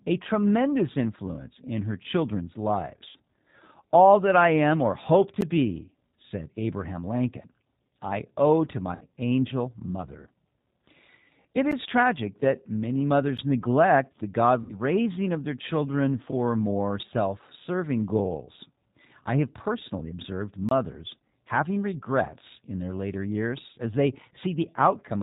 a tremendous influence in her children's lives. All that I am or hope to be, said Abraham Lincoln, I owe to my angel mother. It is tragic that many mothers neglect the godly raising of their children for more self serving goals. I have personally observed mothers having regrets in their later years as they see the outcome